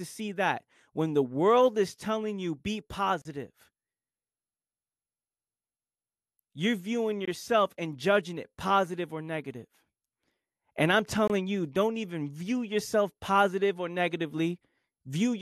to see that when the world is telling you be positive you're viewing yourself and judging it positive or negative. And I'm telling you, don't even view yourself positive or negatively. View